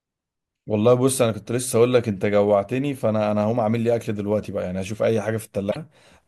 والله بص انا كنت لسه اقول لك انت جوعتني فانا انا هقوم اعمل لي اكل دلوقتي بقى يعني هشوف اي حاجه في التلاجة اعملها